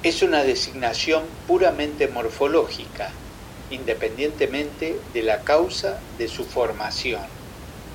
Es una designación puramente morfológica, independientemente de la causa de su formación.